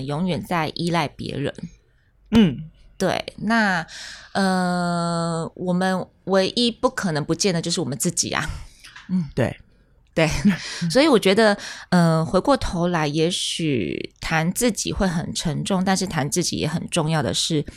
永远在依赖别人，嗯，对，那呃，我们唯一不可能不见的就是我们自己啊，嗯，对。对，所以我觉得，呃，回过头来，也许谈自己会很沉重，但是谈自己也很重要的是，